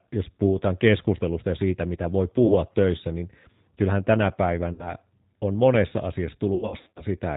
jos puhutaan keskustelusta ja siitä, mitä voi puhua töissä, niin kyllähän tänä päivänä on monessa asiassa tullut vastaan sitä,